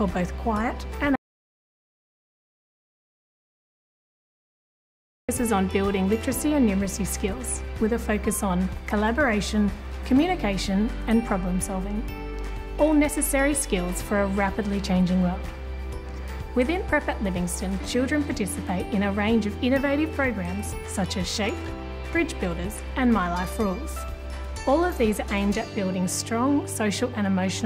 for both quiet and focuses on building literacy and numeracy skills with a focus on collaboration, communication and problem solving. All necessary skills for a rapidly changing world. Within Prep at Livingstone, children participate in a range of innovative programs such as SHAPE, Bridge Builders, and My Life Rules. All of these are aimed at building strong social and emotional